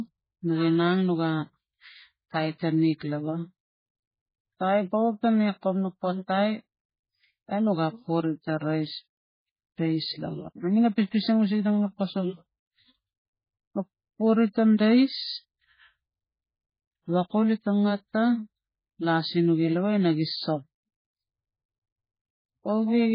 nu ginang nu tie ta nik lava tai kawek ta nikom nuk potai e nuk apur ta rais rais lava na mina pispising usingtan ta kosang nuk puritan rais weak kuli ta amata la sinuk gi lava ina gi sop oule